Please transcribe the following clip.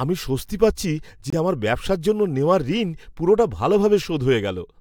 আমি স্বস্তি পাচ্ছি যে আমার ব্যবসার জন্য নেওয়া ঋণ পুরোটা ভালোভাবে শোধ হয়ে গেল।